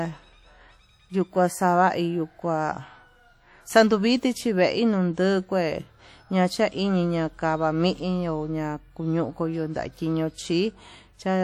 yuu kua xava yuu kua anduvichi chivei nuu nduke'e, ña'a chaiñi ña'a kava iño ma'akuño kundakiño chí